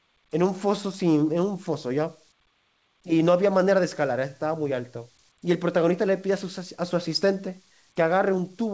en un foso sin, en un foso, ¿ya? y no había manera de escalar, ¿eh? estaba muy alto. Y el protagonista le pide a su, as- a su asistente que agarre un tubo